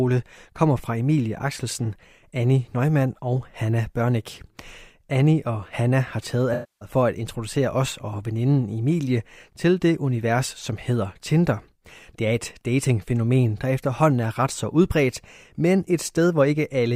kommer fra Emilie Axelsen, Annie Neumann og Hanna Børnik. Annie og Hanna har taget for at introducere os og veninden Emilie til det univers, som hedder Tinder. Det er et datingfænomen, der efterhånden er ret så udbredt, men et sted, hvor ikke alle